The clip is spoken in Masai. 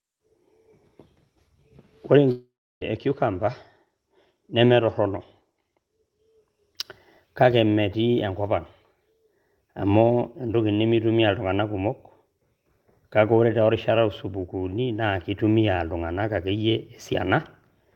Ore e cucumber neme torrono, kake mmetii ekop ang amu entoki nimitumia iltung`anak kumok. Kake ore te rishata oo supukuuni naa kitumia iltung`anak akeyie esiana.